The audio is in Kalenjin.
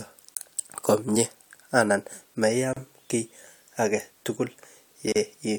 komie anan maiam kiagetugul ye